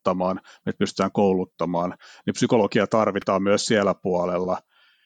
auttamaan, me pystytään kouluttamaan, niin psykologia tarvitaan myös siellä puolella.